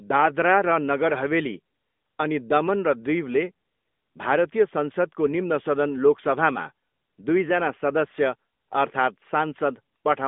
दादरा र नगर हवेली अनि दमन र दीवले भारतीय संसदको निम्न सदन लोकसभामा दुईजना सदस्य अर्थात् सांसद